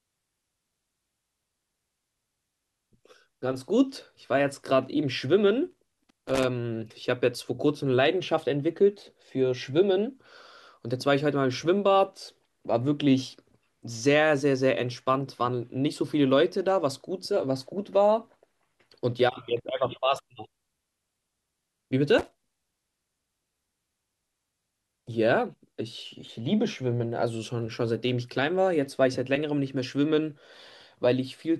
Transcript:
Ganz gut. Ich war jetzt gerade eben schwimmen. Ähm, ich habe jetzt vor kurzem eine Leidenschaft entwickelt für Schwimmen. Und jetzt war ich heute mal im Schwimmbad. War wirklich sehr, sehr, sehr entspannt. Waren nicht so viele Leute da, was gut, sa- was gut war. Und ja, mir hat einfach Spaß gemacht. Wie bitte? Ja, ich, ich liebe Schwimmen. Also schon, schon seitdem ich klein war. Jetzt war ich seit längerem nicht mehr schwimmen. weil ich viel